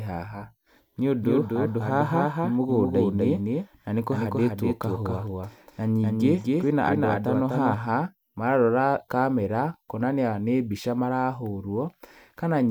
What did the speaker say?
haha. Nĩ ũndũ, handũ haha, nĩ mũgũnda-inĩ, na nĩ kũhandĩtwo kahũa. Na ningĩ, kwĩna andũ atano haha, mararora camera kuonania nĩ mbica marahũrwo, kana